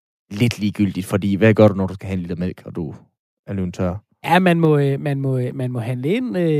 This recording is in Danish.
lidt ligegyldigt, fordi hvad gør du, når du skal have en liter mælk, og du er løn tør? Ja, man må, øh, man må, øh, man må handle ind, øh,